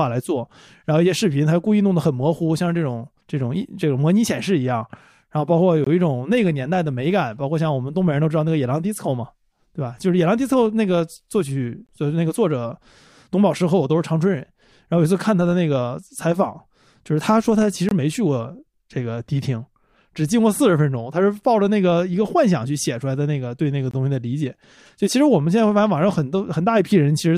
化来做，然后一些视频它故意弄得很模糊，像这种。这种一这种模拟显示一样，然后包括有一种那个年代的美感，包括像我们东北人都知道那个野狼 disco 嘛，对吧？就是野狼 disco 那个作曲，就是那个作者，董宝石和我都是长春人。然后有一次看他的那个采访，就是他说他其实没去过这个迪厅，只进过四十分钟。他是抱着那个一个幻想去写出来的那个对那个东西的理解。就其实我们现在会发现，网上很多很大一批人其实